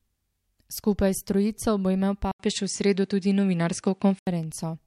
Skupaj s trojico bo imel papež v sredo tudi novinarsko konferenco.